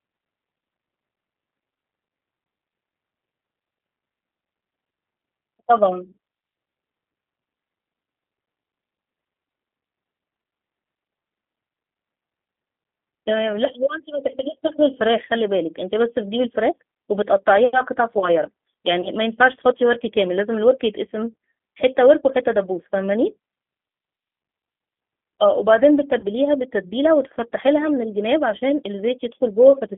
طبعا تمام لا هو انت ما تحتاجيش تاكلي الفراخ خلي بالك انت بس بتجيبي الفراخ وبتقطعيها قطع صغيرة يعني ما ينفعش تحطي ورك كامل لازم الورك يتقسم حتة ورك وحتة دبوس فاهماني اه وبعدين بتتبليها بالتتبيلة وتفتحي لها من الجناب عشان الزيت يدخل جوه